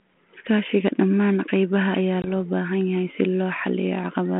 Iskaashiga dhammaan qaybaha ayaa loo baahan yahay si loo xalliyo caqabadaha